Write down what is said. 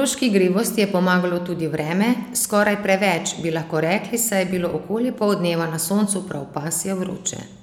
Otroški igrivosti je pomagalo tudi vreme, skoraj preveč, bi lahko rekli, saj je bilo okoli poldneva na soncu prav pasje vroče.